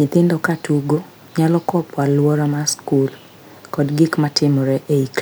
Nyithindo ka tugo nyalo kopo aluora mar skul kod gik matimore ei